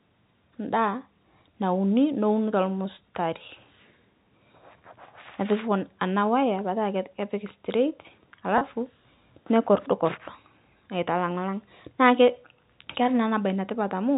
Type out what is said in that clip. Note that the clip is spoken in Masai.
ndaa nauni nouni te lmustari, nepiki kun ana wire petaa ke kepiki straight alafu nekordkord, aitalang'lang'. Naa ke kera naa ana baye netipat amu